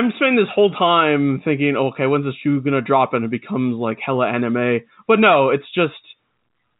I'm spending this whole time thinking, okay, when's this shoe gonna drop? And it becomes like hella anime. But no, it's just